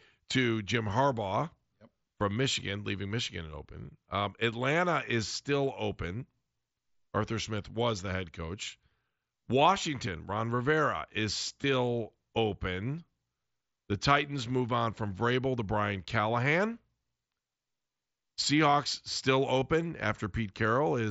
to Jim Harbaugh yep. from Michigan, leaving Michigan open. Um, Atlanta is still open. Arthur Smith was the head coach. Washington, Ron Rivera is still open. The Titans move on from Vrabel to Brian Callahan. Seahawks still open after Pete Carroll